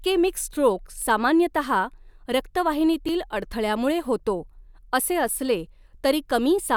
ischaemic stroke सामान्यतहा रक्तवाहिनीतील अडथळ्यामुळे होतो, असे असले तरी कमी